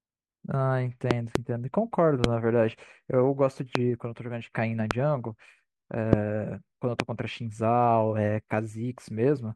Ah, entendo, entendo. E Concordo, na verdade. Eu gosto de, quando eu tô jogando de Caim na jungle, É, quando eu tô contra xin é, Kha'Zix mesmo,